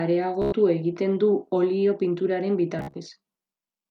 areagotu egiten du olio pinturaren bitartez.